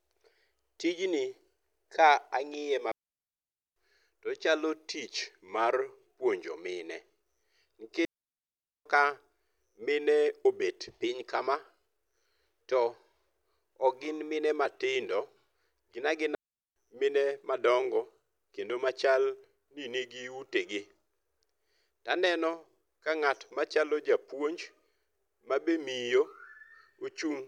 Tijni ka ang'iye to ochalo tich mar puonjo mine. Nikech ka mine obet piny kama to ok gin mine matindo. Gin agina mine madongo kendo machl ni ni gi ute gi, To aneno ka ng'at machalo japuonj ma be miyo ochung'